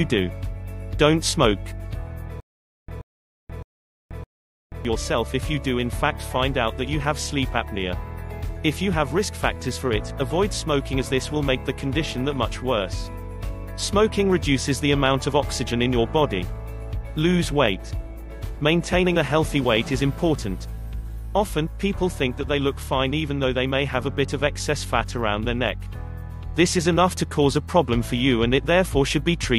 do? Don't smoke. yourself if you do in fact find out that you have sleep apnea. If you have risk factors for it, avoid smoking as this will make the condition that much worse. Smoking reduces the amount of oxygen in your body. Lose weight. Maintaining a healthy weight is important. Often, people think that they look fine even though they may have a bit of excess fat around their neck. This is enough to cause a problem for you and it therefore should be treated